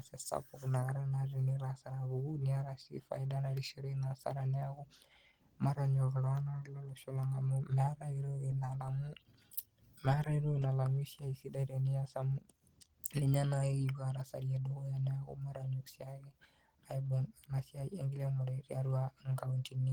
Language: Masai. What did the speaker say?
niaku matonyok iltung'anak lolosho lang amuu meeta ae toki nalang'u esiai sidai tenias amuu ninye naa kipu arasarayie dukuya niaku matonyok oleng aibung eena siai tiatua inkauntini